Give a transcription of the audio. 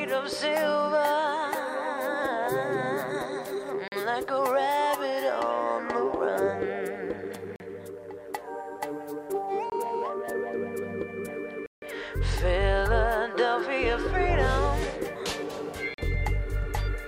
of silver, like a rag. for your freedom.